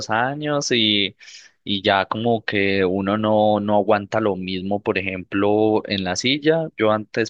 años y, y ya como que uno no, no aguanta lo mismo, por ejemplo, en la silla, yo antes